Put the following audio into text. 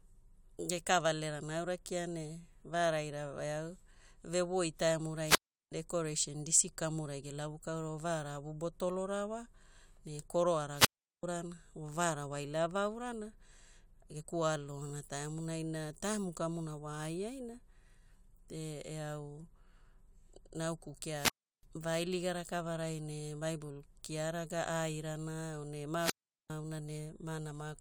Ge kavalerana aura kia ne vaaraira wa eau vevoi taimurai decoration disi kamurai gelavukaurana, vaara avu potolora wa, ne koroara gavaurana, vaara waila avaurana geku aaluaona taimunai. Na taimu kamuna wa aaiaina ne eau nauku kia vailigara kavarai ne Bible kiaara aairana o ne gemauna ne mana makoali